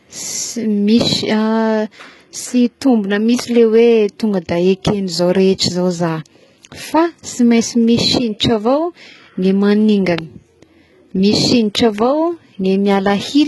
sy-misy sy itombigna mihisy ilay hoe tonga da ekegn'izao rehetra izao za, fa sy mainsy indrotra avao ny maningagna, misy indrotra avao ny miala